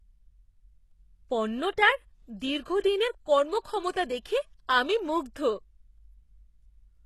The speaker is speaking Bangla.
পণ্যটার দীর্ঘদিনের কর্মক্ষমতা দেখে আমি মুগ্ধ!